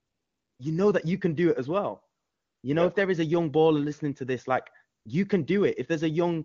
you know that you can do it as well. You know, if there is a young baller listening to this, like you can do it. If there's a young